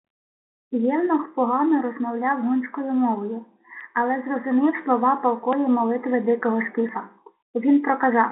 Євнух погано розмовляв гунською мовою, але зрозумів слова палкої молитви дикого скіфа. Він проказав: